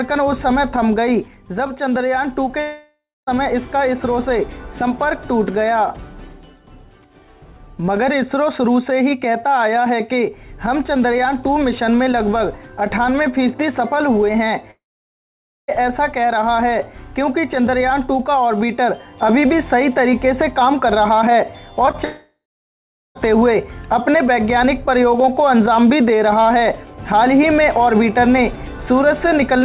धड़कन उस समय थम गई जब चंद्रयान टू के समय इसका इसरो से संपर्क टूट गया मगर इसरो शुरू से ही कहता आया है कि हम चंद्रयान टू मिशन में लगभग अठानवे फीसदी सफल हुए हैं ऐसा कह रहा है क्योंकि चंद्रयान टू का ऑर्बिटर अभी भी सही तरीके से काम कर रहा है और करते हुए अपने वैज्ञानिक प्रयोगों को अंजाम भी दे रहा है हाल ही में ऑर्बिटर ने सूरज से निकलने